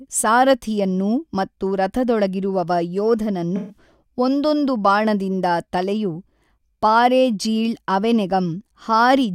ಸಾರಥಿಯನ್ನು ಮತ್ತು ರಥದೊಳಗಿರುವವ ಯೋಧನನ್ನು ಒಂದೊಂದು ಬಾಣದಿಂದ ತಲೆಯು ಪಾಱಿ ಜೀೞ್ ಅವೆನೆಗಂ ಹಾರಿ